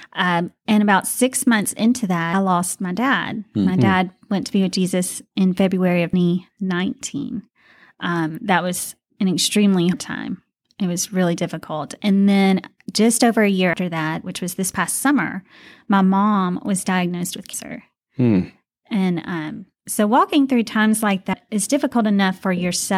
Um, and about six months into that, I lost my dad. Mm-hmm. My dad went to be with Jesus in February of 2019. Um, that was an extremely hard time. It was really difficult. And then just over a year after that, which was this past summer, my mom was diagnosed with cancer. Mm. And um, so walking through times like that is difficult enough for yourself